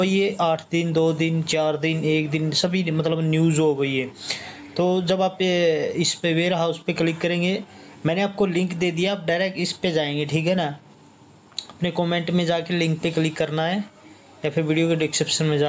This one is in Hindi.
हुई है आठ दिन दो दिन चार दिन एक दिन सभी मतलब न्यू जॉब है तो जब आप इस पे वेयर हाउस पर क्लिक करेंगे मैंने आपको लिंक दे दिया आप डायरेक्ट इस पे जाएंगे ठीक है ना अपने कमेंट में जाके लिंक पे क्लिक करना है या फिर वीडियो के डिस्क्रिप्शन में